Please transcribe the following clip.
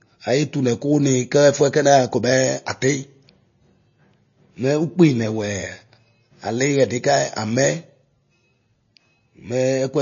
aetu nɛkuni kɛɛfuɛ kɛnaɣa komɛɛ ati. Mɛ ukpi nɛwɛɛ aliyɛdi kɛ amɛ. Mɛɛ ɛkʋɛ